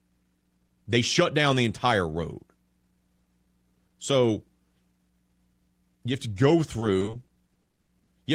They shut down the entire road. So you have to go through, you